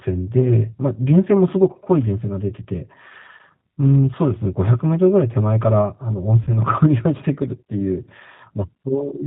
泉で、まあ、源泉もすごく濃い源泉が出てて、うん、そうですね。500メートルぐらい手前から、あの、温泉の香りがしてくるっていう、まあ、そう